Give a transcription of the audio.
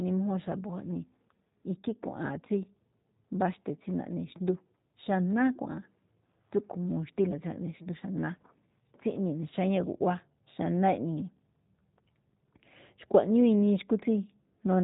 mújúun xa̱bo̱ jaꞌnii. Ikhín kua̱ꞌa̱a̱n tsí mbáxte̱ tsí naꞌne xndú, xanáá kua̱ꞌa̱a̱n, tsúꞌkhue̱n juun xtíla̱ tsí naꞌne xndú xanáá, tsíꞌnii̱ ne̱ xáñá guꞌwáá, xanáá iꞌnii̱ ne̱. Xkuaꞌniúú inii xu̱kú tsí